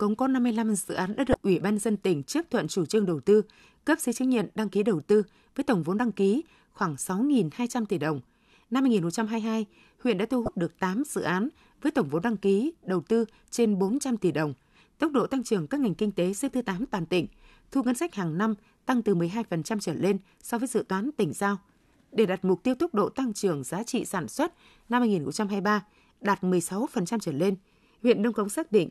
Cống có 55 dự án đã được Ủy ban dân tỉnh chấp thuận chủ trương đầu tư, cấp giấy chứng nhận đăng ký đầu tư với tổng vốn đăng ký khoảng 6.200 tỷ đồng. Năm 2022, huyện đã thu hút được 8 dự án với tổng vốn đăng ký đầu tư trên 400 tỷ đồng. Tốc độ tăng trưởng các ngành kinh tế xếp thứ 8 toàn tỉnh, thu ngân sách hàng năm tăng từ 12% trở lên so với dự toán tỉnh giao. Để đạt mục tiêu tốc độ tăng trưởng giá trị sản xuất năm 2023 đạt 16% trở lên, huyện Đông Cống xác định